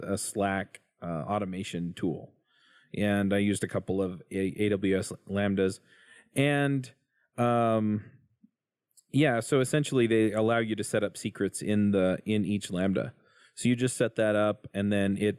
a Slack uh, automation tool, and I used a couple of a- AWS lambdas, and um, yeah. So essentially, they allow you to set up secrets in the in each lambda. So you just set that up, and then it